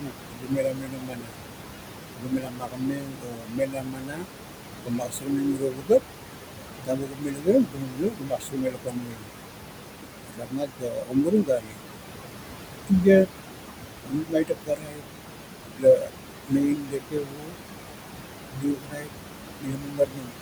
leba mela mionang mana, eba mela magameng o mela mana ga magasarmeng lakuan maiong. are rapmat ga, ogamarung gare, tubiat ma mitmaidang karaip, la mein leike buo miro karaip mila mamaranim